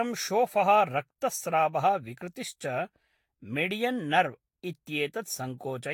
शोफः रक्तस्रावः विकृतिश्च median nerve इत्येतत् सङ्कोचयन्ति।